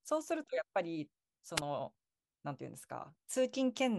そうすると、やっぱり、その、なんていうんですか、通勤圏